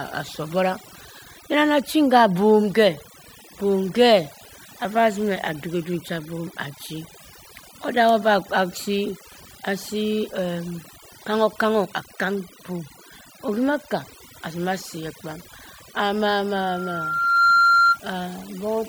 asii oborah. yina anachin habom khe. Bom khe avaa simeh aduk edung chabom. achi odogho bah achi, achi or akangho kang o akang akhimaka, azima sii ekpang mbong odo